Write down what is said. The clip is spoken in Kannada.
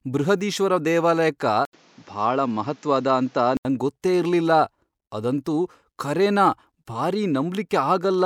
ಬೃಹದೀಶ್ವರ ದೇವಾಲಯಕ್ಕ ಭಾಳ ಮಹತ್ವ್ ಅದ ಅಂತ ನಂಗ್ ಗೊತ್ತೇ ಇರ್ಲಿಲ್ಲಾ, ಅದಂತೂ ಖರೇನ ಭಾರೀ ನಂಬ್ಲಿಕ್ಕೆ ಆಗಲ್ಲ